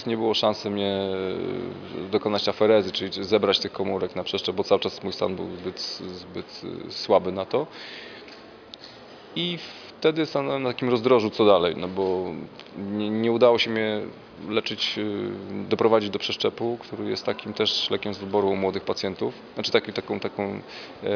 nie było szansy mnie e, dokonać aferezy, czyli zebrać tych komórek na przeszczep, bo cały czas mój stan był zbyt, zbyt e, słaby na to. I wtedy stanąłem na takim rozdrożu, co dalej, no bo nie, nie udało się mnie leczyć, doprowadzić do przeszczepu, który jest takim też lekiem z wyboru u młodych pacjentów, znaczy takim, taką, taką,